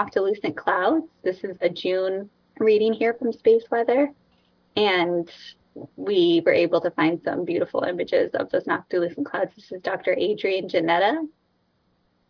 noctilucent clouds. This is a June reading here from Space Weather. And we were able to find some beautiful images of those noctilucent clouds. This is Dr. Adrian Jannetta.